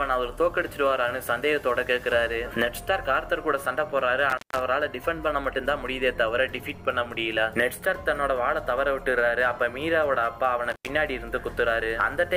ரவன் அவர் தோக்கடிச்சிருவாரான்னு சந்தேகத்தோட கேட்கிறாரு நெட்ஸ்டார் கார்த்தர் கூட சண்டை போறாரு அவரால் டிஃபெண்ட் பண்ண மட்டும்தான் முடியுதே தவிர டிஃபீட் பண்ண முடியல நெட்ஸ்டார் தன்னோட வாழை தவற விட்டுறாரு அப்ப மீராவோட அப்பா அவனை பின்னாடி இருந்து குத்துறாரு அந்த